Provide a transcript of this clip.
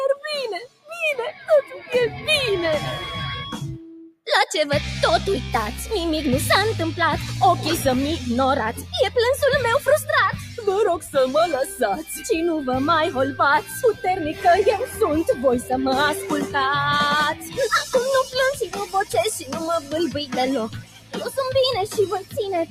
bine, bine, totul e bine La ce vă tot uitați, nimic nu s-a întâmplat Ochii să-mi ignorați, e plânsul meu frustrat Vă rog să mă lăsați și nu vă mai holbați Puternică eu sunt, voi să mă ascultați Acum nu plâng și nu vocez și nu mă bâlbui deloc Eu sunt bine și voi ține